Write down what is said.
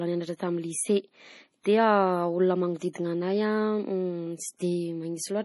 nianatra tamin'ny lisea de olona magnodidina anahy a sy de manisy laotra